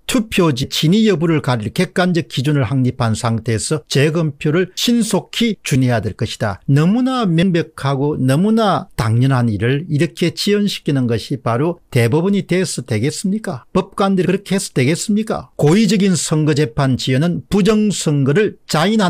투표지의 진위 여부를 가릴 객관적 기준을 확립한 상태에서 재검표를 신속히 추진해야 될 것이다. 너무나 명백하고 너무나 당연한 일을 이렇게 지연시키는 것이 바로 대법원이 됐어 되겠습니까? 법관들이 그렇게 해서 되겠습니까? 고의적인 선거재판 지연은 부 부정선거를 자인하는